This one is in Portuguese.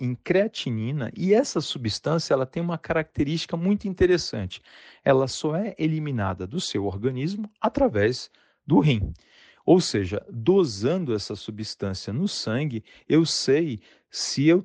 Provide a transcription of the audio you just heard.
em creatinina e essa substância ela tem uma característica muito interessante. Ela só é eliminada do seu organismo através do rim. Ou seja, dosando essa substância no sangue, eu sei se eu